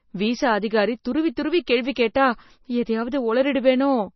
Visa அதிகாரி துருவி துருவி கேள்வி கேட்டா எதையாவது ஒளறிடுவேனோ!